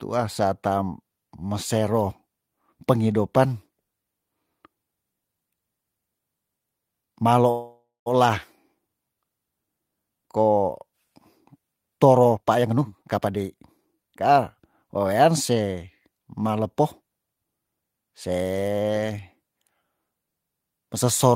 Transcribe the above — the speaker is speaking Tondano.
tuah sa tam mo sero pengodopan maloola ko toro peayeng ngenu ka apa dei kaa wewean se malepo se mese soro